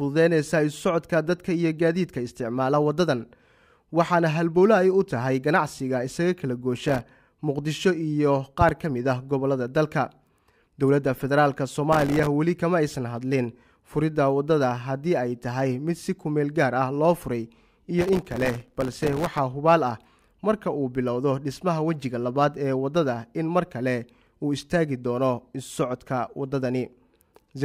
fududeynaysa issocodka dadka iyo gaadiidka isticmaala waddadan waxaana halbowle ay u tahay ganacsiga isaga kala goosha muqdisho iyo qaar ka mid ah gobolada dalka dowladda federaalka soomaaliya weli kama aysan hadlin furidda waddada haddii ay tahay mid si kumeel gaar ah loo furay iyo in kale balse waxaa hubaal ah marka uu bilowdo dhismaha wejiga labaad ee waddada in mar kale uu istaagi doono issocodka waddadani